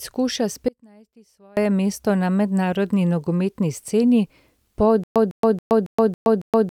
skuša spet svoje mesto na mednarodni nogometni sceni po